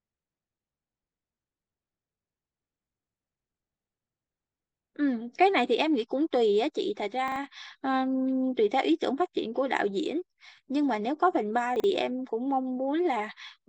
Ừ, cái này thì em nghĩ cũng tùy á chị thật ra um, tùy theo ý tưởng phát triển của đạo diễn nhưng mà nếu có phần 3 thì em cũng mong muốn là